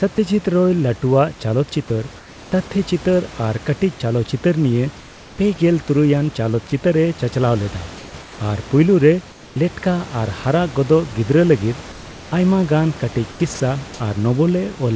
ᱥᱚᱛᱚᱡᱤᱛ ᱨᱟᱭ ᱞᱟᱹᱴᱩᱣᱟᱜ ᱪᱚᱞᱚᱠᱪᱤᱛᱟᱹᱨ ᱛᱚᱛᱛᱷᱚᱪᱤᱛᱟᱹᱨ ᱟᱨ ᱠᱟᱹᱴᱤᱪ ᱪᱚᱞᱚᱠᱪᱤᱛᱟᱹᱨ ᱱᱤᱭᱮ ᱯᱮᱜᱮᱞ ᱛᱩᱨᱩᱭ ᱟᱱ ᱪᱚᱞᱚᱠᱪᱤᱛᱟᱹᱨᱮ ᱪᱟᱪᱟᱞᱟᱣ ᱞᱮᱫᱟᱭ ᱟᱨ ᱯᱳᱭᱞᱚᱨᱮ ᱞᱮᱴᱠᱟ ᱟᱨ ᱦᱟᱨᱟᱜᱚᱫᱚᱜ ᱜᱤᱫᱽᱨᱟᱹ ᱞᱟᱹᱜᱤᱫ ᱟᱭᱢᱟ ᱜᱟᱱ ᱠᱟᱹᱴᱤᱪ ᱠᱤᱥᱟᱹ ᱟᱨ ᱱᱳᱵᱮᱞᱮ ᱚᱞ